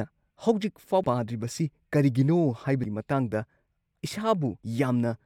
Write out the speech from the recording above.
ꯍꯧꯖꯤꯛ ꯐꯥꯎꯕ ꯄꯥꯗ꯭ꯔꯤꯕꯁꯤ ꯀꯔꯤꯒꯤꯅꯣ ꯍꯥꯏꯕꯁꯤꯒꯤ ꯃꯇꯥꯡꯗ ꯏꯁꯥꯕꯨ ꯌꯥꯝꯅ